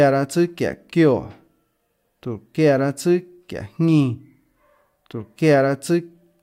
çiáã tsùâ çiáâ çióâ, tórå çiáã tsùâ çiáâ jñínã, tórå çiáã tsùâ